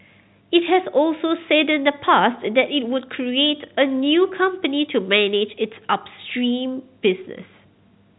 it has also said in the past that it would create a new company to manage its upstream business